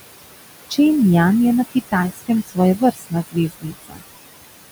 Čen Jan je na Kitajskem svojevrstna zvezdnica.